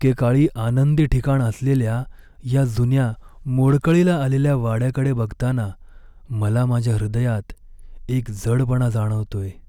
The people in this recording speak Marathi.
एकेकाळी आनंदी ठिकाण असलेल्या या जुन्या मोडकळीला आलेल्या वाड्याकडे बघताना मला माझ्या हृदयात एक जडपणा जाणवतोय.